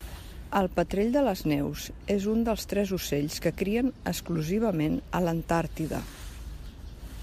El petrell de les neus és un dels tres ocells que crien exclusivament a l'Antàrtida.